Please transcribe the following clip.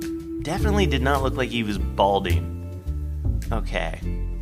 Definitely did not look like he was balding. Okay.